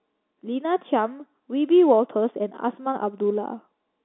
Lina Chiam Wiebe Wolters and Azman Abdullah